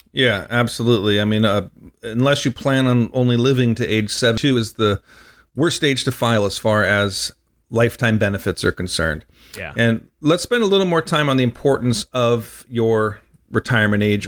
Yeah, absolutely. I mean, uh, unless you plan on only living to age 70, 62 is the we're stage to file as far as lifetime benefits are concerned. Yeah. And let's spend a little more time on the importance of your retirement age